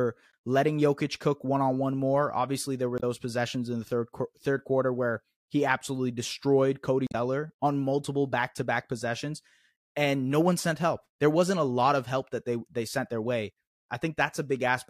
letting Jokic cook one on one more. Obviously, there were those possessions in the third qu- third quarter where he absolutely destroyed Cody Zeller on multiple back to back possessions, and no one sent help. There wasn't a lot of help that they they sent their way. I think that's a big aspect